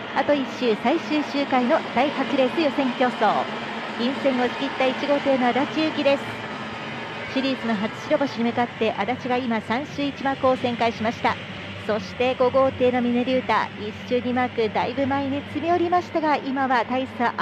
あと1周最終周回の第8レース予選競争陰線を仕切った1号艇の足立幸ですシリーズの初白星に向かって足立が今3周1マークを旋回しましたそして5号艇の峰竜太、1周2マーク、だいぶ前に詰め寄りましたが、今は大差